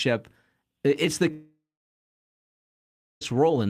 it's the role in